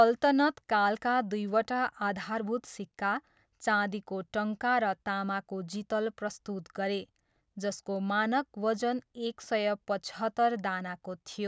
सल्तनत कालका दुईवटा आधारभूत सिक्का, चाँदीको टङ्का र तामाको जितल प्रस्तुत गरे, जसको मानक वजन एक सय पचहत्तर दानाको थियो।